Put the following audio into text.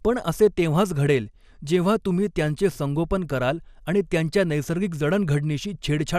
पण असे तेंव्हाच घडेल जेंव्हा तुम्ही त्यांचे संगोपन कराल आणि त्यांच्या नैसर्गिक जडणघडणीशी छेडछाड